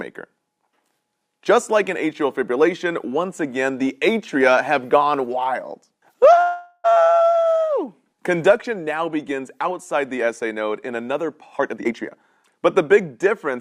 Just like in atrial fibrillation, once again, the atria have gone wild. Woo! Conduction now begins outside the SA node in another part of the atria. But the big difference